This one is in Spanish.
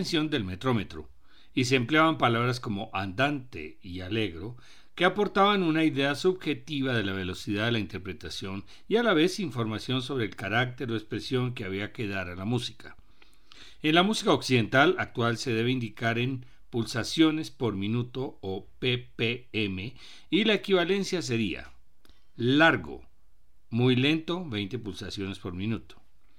invención del metrómetro, y se empleaban palabras como andante y alegro, que aportaban una idea subjetiva de la velocidad de la interpretación y a la vez información sobre el carácter o expresión que había que dar a la música. En la música occidental actual se debe indicar en pulsaciones por minuto o ppm y la equivalencia sería largo, muy lento, 20 pulsaciones por minuto.